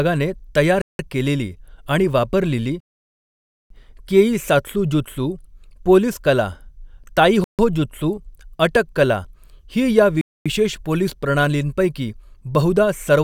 विभागाने तयार केलेली आणि वापरलेली केईसात्सुजुत्सू पोलिस कला ताईहो जुत्सू अटक कला ही या विशेष पोलिस प्रणालींपैकी बहुधा